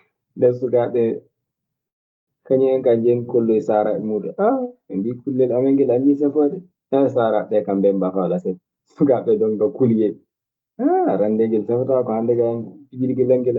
Nden sukaaɓe kaa njey kolloyi saaraaɓe muuɗum em. kullel amen ngel annii sefo! nden saaraaɓe kaa mbemmbaa faa walaa seese. Sukaaɓe kaa kuli ngari, arannde kaa ngel sefotaako. Hannde kaa pijirgelan ngel